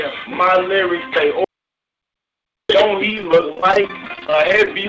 My lyrics say Don't he look like a heavy